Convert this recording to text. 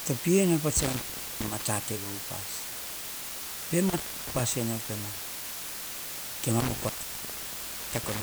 To pe viu enor patsemam tate vaupas pematopo upas enor pemam. Kemam